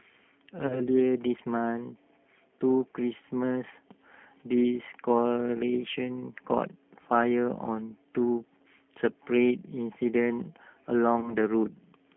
earlier this month two Christmas caught fire on two separate incidents along the road